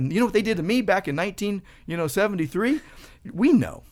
And you know what they did to me back in 19, you know, 73? We know.